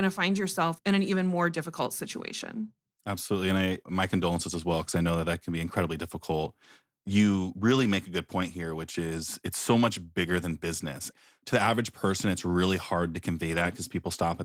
to find yourself in an even more difficult situation. Absolutely. And I my condolences as well, because I know that that can be incredibly difficult you really make a good point here, which is it's so much bigger than business. To the average person, it's really hard to convey that because people stop at